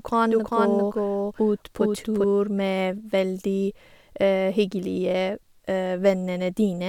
Du kan gå ut på tur med veldig hyggelige vennene dine.